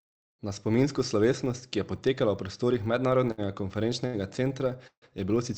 Na spominsko slovesnost, ki je potekala v prostorih Mednarodnega konferenčnega centra, je bilo